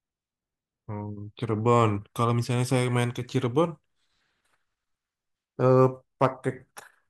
Hmm, Cirebon. Kalau misalnya saya main ke Cirebon, eh, pakai